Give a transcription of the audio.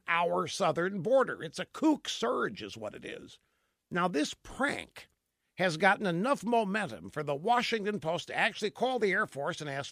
our southern border. It's a kook surge, is what it is. Now, this prank has gotten enough momentum for the Washington Post to actually call the Air Force and ask